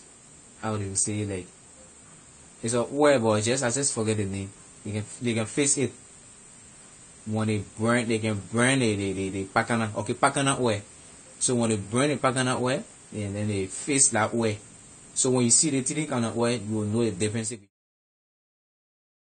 how ley say like it's a oil just that I just forget the name ley can ley can fix it when ley burn ley can burn ley ley palm kernel okay palm kernel oil so when ley burn ley palm kernel oil and then they fix la oil so when you see ley three kind na oil you will know the differences between them because from their color